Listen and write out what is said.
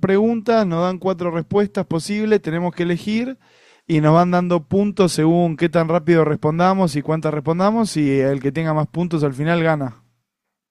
preguntas, nos dan cuatro respuestas posibles, tenemos que elegir y nos van dando puntos según qué tan rápido respondamos y cuántas respondamos y el que tenga más puntos al final gana.